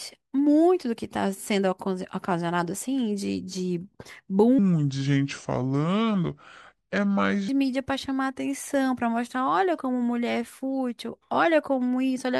muito do que está sendo ocasi- ocasionado assim, de, de boom, de gente falando, é mais mídia para chamar atenção, para mostrar, olha como mulher é fútil, olha como isso, olha